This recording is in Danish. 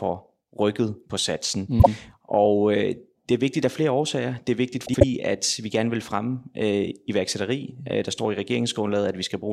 får rykket på satsen. Mm. Og øh, det er vigtigt af flere årsager. Det er vigtigt, fordi at vi gerne vil fremme øh, iværksætteri. Øh, der står i regeringsgrundlaget, at vi skal bruge